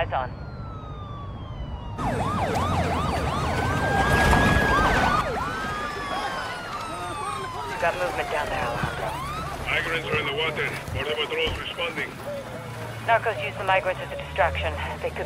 on. got movement down there, Alejandro. Migrants are in the water. Border patrols responding. Narcos use the migrants as a distraction. They could